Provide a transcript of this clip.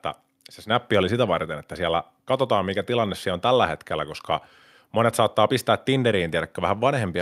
että se snappi oli sitä varten, että siellä katsotaan, mikä tilanne siellä on tällä hetkellä, koska – monet saattaa pistää Tinderiin, tiedätkö, vähän vanhempia